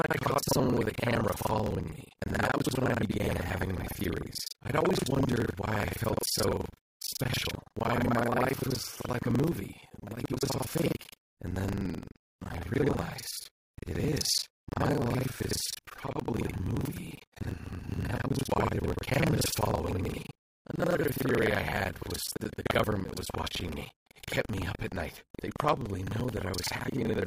I caught someone with a camera following me, and that was when I began began having my theories. I'd always wondered why I felt so special, why my life was like a movie, like it was all fake. And then I realized it is. My life is probably a movie, and that was why there were cameras following me. Another theory I had was that the government was watching me. It kept me up at night. They probably know that I was hacking into their